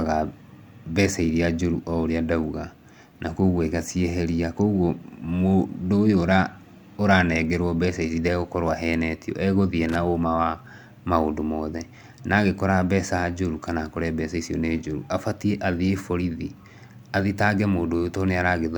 ĩroraga mbeca irĩa njũru o ũrĩa ndauga. Na kũguo ĩgacieheria. Kũguo mũndũ ũyũ ũranengerwo mbeca ici ndegũkorwo ahenetio. Egũthiĩ ena ũũma wa maũndũ mothe. Na agĩkora mbeca njũru kana akore mbeca icio nĩ njũru, abatiĩ athiĩ borithi, athitange mũndũ ũyũ to nĩ